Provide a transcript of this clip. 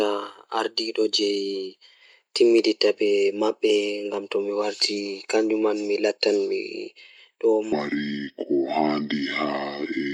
kala ngal ɗiɗi, mi waɗataa jaɓde waɗude hakiliɓe ɗiɗi, ndee o waɗataa miɗo njahata njiddude moƴƴaare ngam ngal sagoje. Nde o waɗataa miɗo njammbude fiyaangu ngam waɗude ɗe goɗɗe,